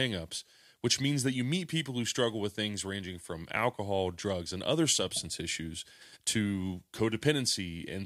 hangups, which means that you meet people who struggle with things ranging from alcohol, drugs, and other substance issues to codependency and